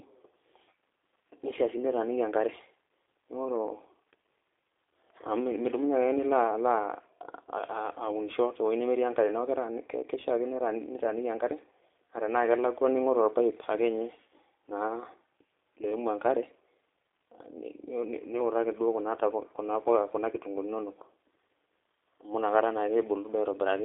niun tembata enkare amu meishaa niunisho te wueji nelamita enkare naa tenaa kelakuwa enkare ningoru irpaip niunoki embata ekuna kitunguuni nituuno amu inakata